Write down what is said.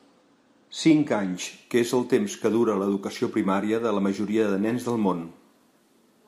Cinc anys, que és el temps que dura l'educació primària de la majoria de nens del món.